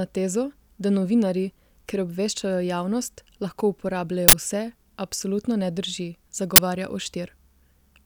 tezo, da novinarji, ker obveščajo javnost, lahko uporabljajo vse, absolutno ne drži, zagovarja Oštir.